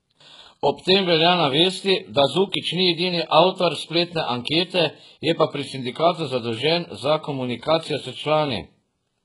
Ob tem velja navesti, da Zukić ni edini avtor spletne ankete, je pa pri sindikatu zadolžen za komunikacijo s člani.